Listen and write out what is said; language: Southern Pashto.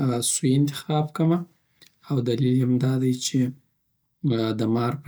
سوی انتخاب کمه اودلیل یی دادی چی دمار په